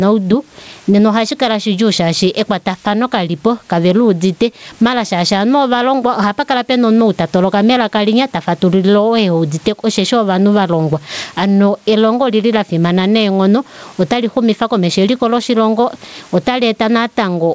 nomunaudu nena ohashikala shidjuu shashi ekwatafano kalipo kaveluudite maala shaashi ovanhu ovalongwa ohapakala pena omunhu ou tatoloka melaka linya tafatululile ou eheuditeko osheshi ovanhu valongwa hano elongo olili lafimana neenghono notalixumifa komesho eliko loshilongo ota leeta natango